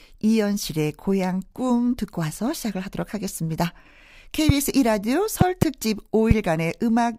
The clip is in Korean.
이현실의 고향 꿈 듣고 와서 시작을 하도록 하겠습니다. KBS 이라디오 설 특집 5일간의 음악